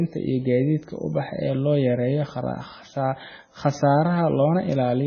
iyo gaadiidka ubaxa si loo yareeyo khasaaraha loona ilaaliyo